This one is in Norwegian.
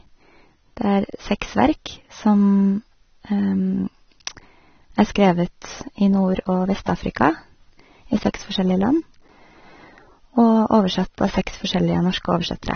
Det er seks verk som er skrevet i Nord- og Vest-Afrika i seks forskjellige land og oversatt av seks forskjellige norske oversettere.